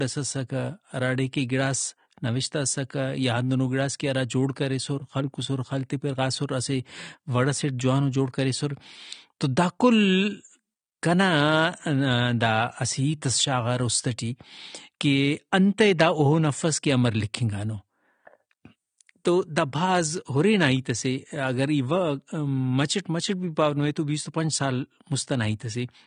ئس اسکہ ہراڑے کہ گڑاس نوشتہ اسکہ یا ہندنو گڑاس کہ ہرا جوڑ کریسرخلکُسر خلتے پرغاسر اسہ وڑ ئسیٹ جوانو جوڑ کریسر تو دا کل کنا دا اسہ ہیتس شاغارہ اُست ٹی کہ انتئے دا اوہن افس کہ امر لکھنگانو تو دا بھاز ہُرے نا ہیت سے اگر ای مچٹ مچٹ بھی پاو نمے تو بیستُ پنچ سال مُست ئنا ہیت سے